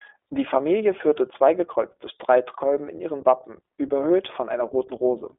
Die Familie führte zwei gekreuzte Streitkolben in ihren Wappen, überhöht von einer roten Rose.